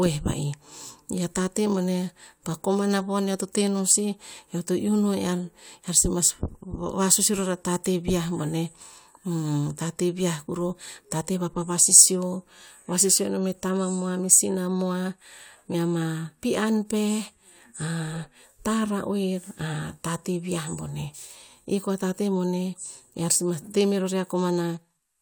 oeh va'i. I atateh boneh, pa komano von eo to teh no sih. Eo to iuh no ear- ear sih mas vasus iror a tateh viah boneh. tateh vi'ah kuru, tateh vapa vasisio, vasisio nom e tamamua meh sina mua me ama pi'ann pe. tarr ra oer, tateh vi'ah boneh. I kua tateh boneh, ear sih mas temeror iah komano